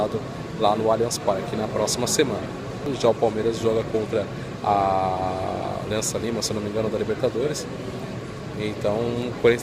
lá no Allianz Parque na próxima semana. Já o Palmeiras joga contra a Aliança Lima, se não me engano, da Libertadores. Então o Corinthians